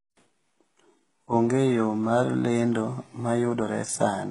Onge yo mar lendo ma yudore sani